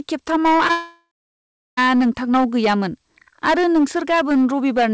खेबथामाव आं नोंथांनाव गैयामोन आरो नोंसोर गाबोन रबिबारनि